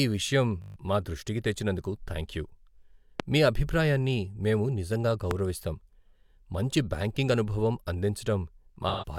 ఈ విషయం మా దృష్టికి తెచ్చినందుకు థాంక్యూ. మీ అభిప్రాయాన్ని మేము నిజంగా గౌరవిస్తాం, మంచి బ్యాంకింగ్ అనుభవం అందించటం మా